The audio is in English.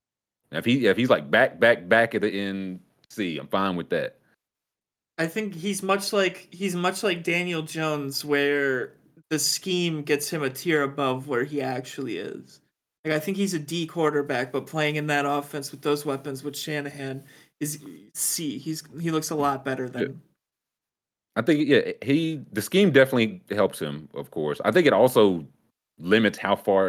Now if he if he's like back back back at the end see. I'm fine with that. I think he's much like he's much like Daniel Jones, where the scheme gets him a tier above where he actually is. Like I think he's a D quarterback, but playing in that offense with those weapons with Shanahan is C. He's he looks a lot better than. Yeah. I think yeah, he the scheme definitely helps him, of course. I think it also limits how far